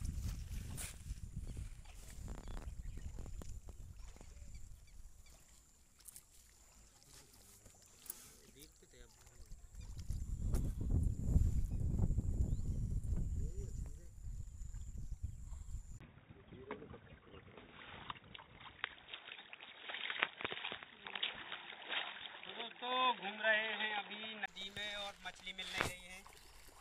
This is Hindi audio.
मछली मिल नहीं रही है